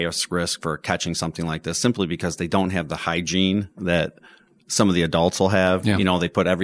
highest risk for catching something like this, simply because they don't have the hygiene that some of the adults will have. Yeah. You know, they put